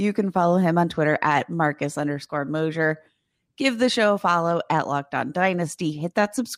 You can follow him on Twitter at Marcus underscore Mosher. Give the show a follow at Locked On Dynasty. Hit that